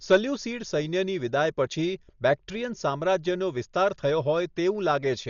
Seleucid સૈન્યની વિદાય પછી, બેક્ટ્રીયન સામ્રાજ્યનો વિસ્તાર થયો હોય તેવું લાગે છે.